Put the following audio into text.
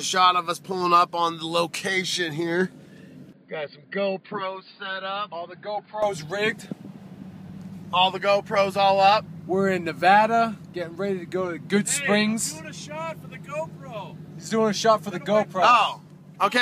shot of us pulling up on the location here. Got some GoPros set up. All the GoPros rigged. All the GoPros all up. We're in Nevada, getting ready to go to Good hey, Springs. He's doing a shot for the GoPro. He's doing a shot for the GoPro. Oh, okay.